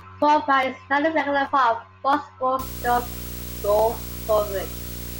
Chopra is now a regular part of Fox Sports' golf coverage.